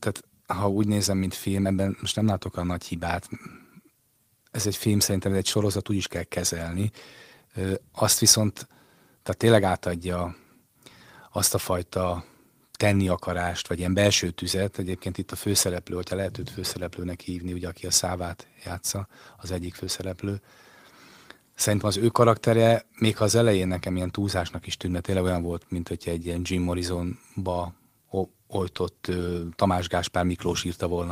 tehát ha úgy nézem, mint film, ebben most nem látok a nagy hibát. Ez egy film, szerintem egy sorozat, úgy is kell kezelni. Azt viszont, tehát tényleg átadja azt a fajta tenni akarást, vagy ilyen belső tüzet. Egyébként itt a főszereplő, hogyha lehet őt főszereplőnek hívni, ugye aki a szávát játsza, az egyik főszereplő. Szerintem az ő karaktere, még ha az elején nekem ilyen túlzásnak is tűnt, mert tényleg olyan volt, mint hogy egy ilyen Jim Morrisonba oltott Tamás Gáspár Miklós írta volna